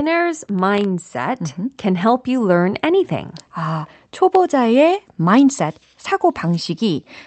mindset can help you learn anything. 아, 초보자의 mindset, 사고 방식이